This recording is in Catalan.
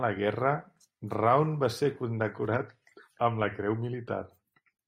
la guerra, Round va ser condecorat amb la Creu Militar.